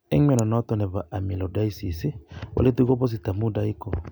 En mnyondo noton nebo amyloidosis walutik ko positive amun dye ko